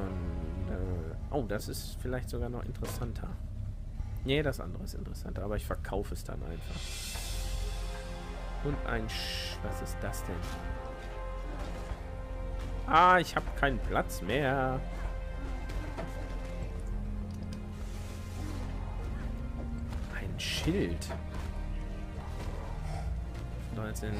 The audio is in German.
ein... Äh, oh, das ist vielleicht sogar noch interessanter. Nee, das andere ist interessanter, aber ich verkaufe es dann einfach. Und ein... Sch was ist das denn? Ah, ich habe keinen Platz mehr. Ein Schild. 19,